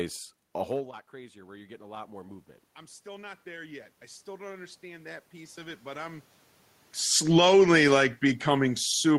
a whole lot crazier where you're getting a lot more movement. I'm still not there yet. I still don't understand that piece of it, but I'm slowly like becoming super